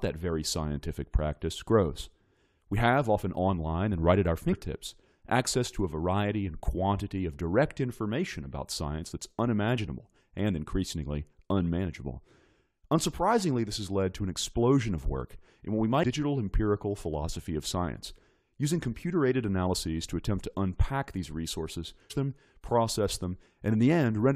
that very scientific practice grows. We have, often online and right at our fingertips, access to a variety and quantity of direct information about science that's unimaginable and increasingly unmanageable. Unsurprisingly, this has led to an explosion of work in what we might digital empirical philosophy of science, using computer aided analyses to attempt to unpack these resources, them, process them, and in the end render